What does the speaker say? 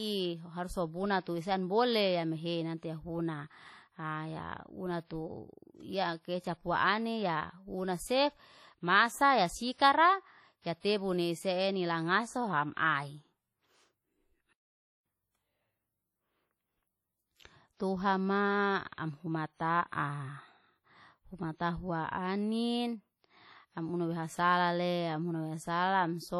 Harso buna tu isan bole, amhe nante huna. Ya una tu ya kecap wanin ya una sef. Masa ya sikara ya tebunese eni langaso ham ai. Tuha maa am humata, humata hua anin ham unawehasala le. Amhuna unawihasalale am huan wehasalam solo